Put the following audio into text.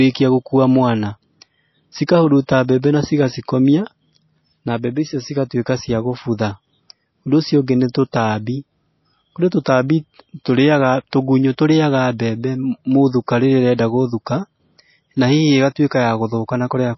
gũkua mwana cikahuruta mbembe na cigacikomia na mbembe icio cigatuĩka cia kubutha, ũndũ ũcio ũngĩ nĩ tũtambi, kũrĩ tũtambi tũrĩaga, tũgunyo tũriaga mbembe mũthuka rĩrĩa ĩrenda gũthuka na hihi ĩgatuĩka ya gũthũka na kũrega